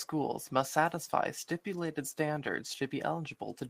schools must satisfy stipulated standards to be eligible to